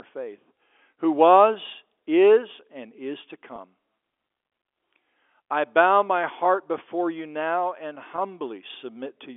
faith, who was, is, and is to come. I bow my heart before you now and humbly submit to